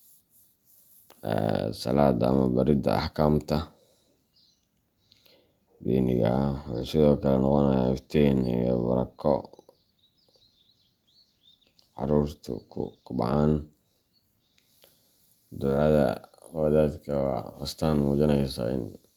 salaadda ama baridda axkaamta diiniga ah; wuxuu sidoo kale noqonayaa iftiin iyo barako carruurtu ku kobcaan. Ducada wadaadku waa astaan muujinaysa in